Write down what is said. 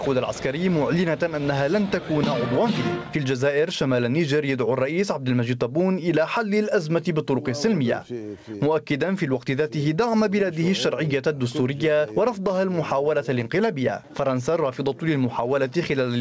العسكري معلنة أنها لن تكون عضوا فيه في الجزائر شمال النيجر يدعو الرئيس عبد المجيد تبون إلى حل الأزمة بالطرق السلمية مؤكدا في الوقت ذاته دعم بلاده الشرعية الدستورية ورفضها المحاولة الانقلابية فرنسا رافضة للمحاولة خلال